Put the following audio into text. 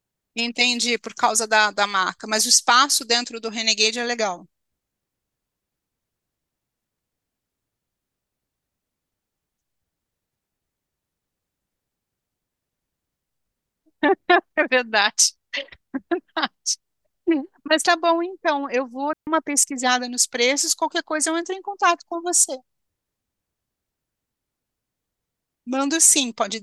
Entendi, por causa da, da marca. Mas o espaço dentro do Renegade é legal. É verdade. Mas tá bom, então. Eu vou uma pesquisada nos preços. Qualquer coisa eu entro em contato com você. Mando sim, pode